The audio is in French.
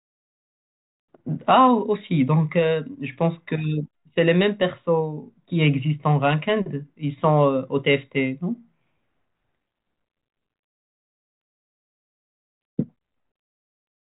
Ah, aussi, donc euh, je pense que c'est les mêmes persos qui existent en ranked. Ils sont euh, au TFT, non?